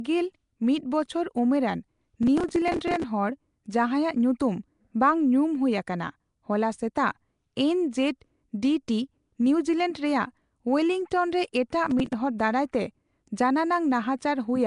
ᱢᱤᱛᱵᱚᱪᱷᱚᱨ ᱩᱢᱮᱨᱟᱱ ᱱᱭᱩᱡᱤᱞᱮᱱᱰ ᱨᱮᱱ ᱦᱚᱲ, ᱡᱟᱦᱟᱸᱭᱟᱜ ᱧᱩᱛᱩᱢ ᱵᱟᱝ ᱧᱩᱢ ᱦᱩᱭ ᱟᱠᱟᱱᱟ, ᱦᱚᱞᱟ ᱥᱮᱛᱟᱜ ( N Z D T ) New Zealand ᱨᱮᱭᱟᱜ ᱳᱭᱮᱹᱞᱤᱝᱴᱚᱱ ᱨᱮ ᱮᱴᱟᱜ ᱢᱤᱫᱦᱚᱲ ᱫᱟᱨᱟᱭ ᱛᱮ ᱡᱟᱱᱟᱱᱟᱝ ᱱᱟᱦᱟᱪᱟᱨ ᱦᱩᱭ